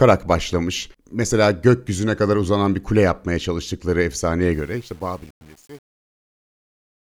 korkarak başlamış. Mesela gökyüzüne kadar uzanan bir kule yapmaya çalıştıkları efsaneye göre işte Babil Kulesi, işte tanrılar kızmışlar